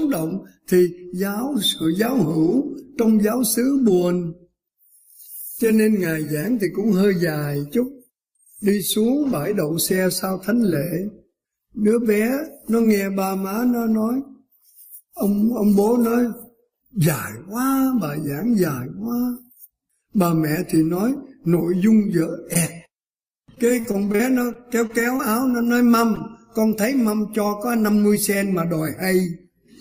động thì giáo sự giáo hữu trong giáo xứ buồn cho nên ngài giảng thì cũng hơi dài chút đi xuống bãi đậu xe sau thánh lễ đứa bé nó nghe ba má nó nói ông ông bố nói dài quá bà giảng dài quá bà mẹ thì nói nội dung dở ẹt cái con bé nó kéo kéo áo nó nói mâm con thấy mâm cho có 50 sen mà đòi hay